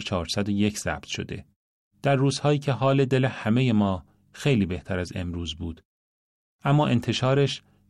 1401 ضبط شده. در روزهایی که حال دل همه ما خیلی بهتر از امروز بود. اما انتشارش